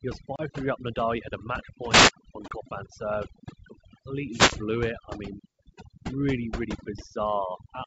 he was 5 3 up Nadal. He had a match point on Goffin serve, completely blew it. I mean, really, really bizarre,